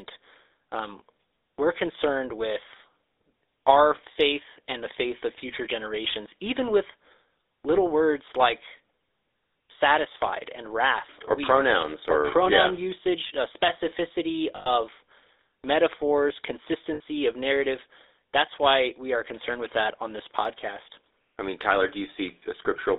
um, we're concerned with our faith and the faith of future generations, even with little words like satisfied and wrath or we, pronouns or, or pronoun yeah. usage uh, specificity of metaphors consistency of narrative that's why we are concerned with that on this podcast i mean tyler do you see a scriptural